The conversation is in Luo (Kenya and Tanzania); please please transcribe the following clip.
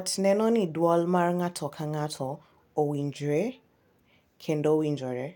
ot neno ni dwol mar ng’ato ka ng’ato owinjre kendo winjore,